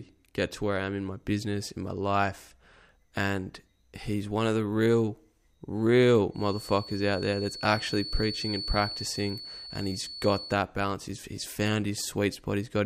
get to where I am in my business, in my life. And he's one of the real, real motherfuckers out there that's actually preaching and practicing. And he's got that balance. He's, he's found his sweet spot, he's got